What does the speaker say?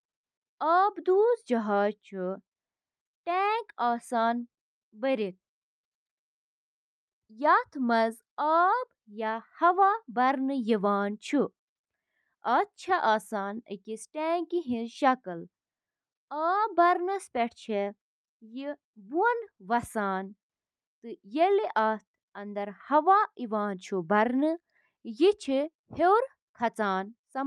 اکھ ٹوسٹر چُھ گرمی پٲدٕ کرنہٕ خٲطرٕ بجلی ہنٛد استعمال کران یُس روٹی ٹوسٹس منٛز براؤن چُھ کران۔ ٹوسٹر اوون چِھ برقی کرنٹ سۭتۍ کوائلن ہنٛد ذریعہٕ تیار گژھن وٲل انفراریڈ تابکٲری ہنٛد استعمال